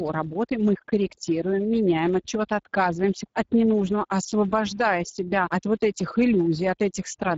работаем, мы их корректируем, меняем, от чего-то отказываемся, от ненужного, освобождая себя от вот этих иллюзий, от этих